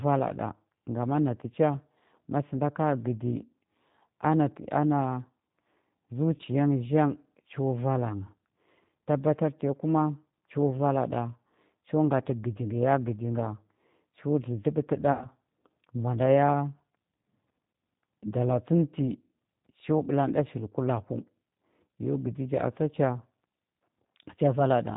vala ɗa ngama natə ha ma sə nda ka gədi ana pi ana zuciya nghə zhang cho vala ngha tabbatat tə ya kuma cho vala ɗa cho ngatə gəydi ngə ya gədi nga cho dlədləɓətə ɗambwanda ya dalatslun ti cho ɓəlandə ɗa shili ku laku ya gədi ja a tsa cha cha vala ɗa